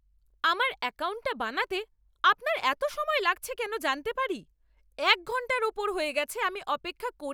আমার অ্যাকাউন্টটা বানাতে আপনার এত সময় লাগছে কেন জানতে পারি? এক ঘণ্টার ওপর হয়ে গেছে আমি অপেক্ষা